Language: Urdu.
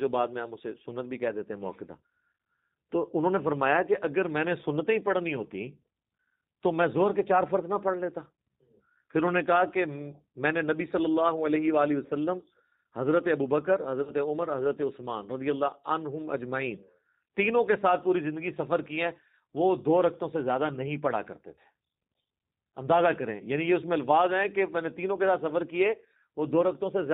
جو بعد میں ہم اسے سنت بھی کہہ دیتے ہیں موقع تھا تو انہوں نے فرمایا کہ اگر میں نے سنتیں ہی پڑھنی ہوتی تو میں زور کے چار فرض نہ پڑھ لیتا پھر انہوں نے کہا کہ میں نے نبی صلی اللہ علیہ وآلہ وسلم حضرت ابو بکر حضرت عمر حضرت عثمان رضی اللہ عنہم اجمعین تینوں کے ساتھ پوری زندگی سفر کی ہے وہ دو ركتوں سے زیادہ نہیں پڑھا کرتے تھے اندازہ کریں یعنی یہ اس میں الفاظ ہیں کہ میں نے تینوں کے ساتھ سفر کیے وہ دو رکتوں سے